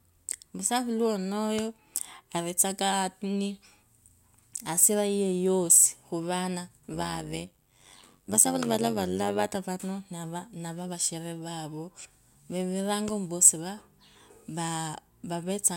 omusakhulu wenayo avetsango ni nini asiri yiyo yosi khuvana vave. Vasakhulu valala vali ata vano nivovashare vave. vaviriranga vari vosi vaa. vaa vavetakamu